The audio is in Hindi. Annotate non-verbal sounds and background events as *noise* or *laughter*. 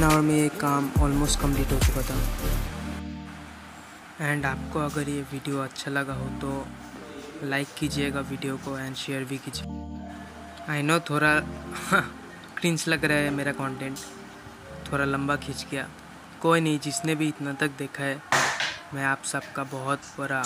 आवर में ये काम ऑलमोस्ट कंप्लीट हो चुका था एंड आपको अगर ये वीडियो अच्छा लगा हो तो लाइक कीजिएगा वीडियो को एंड शेयर भी कीजिए आई नो थोड़ा क्रिंच *laughs* लग रहा है मेरा कंटेंट थोड़ा लंबा खींच गया कोई नहीं जिसने भी इतना तक देखा है मैं आप सबका बहुत बड़ा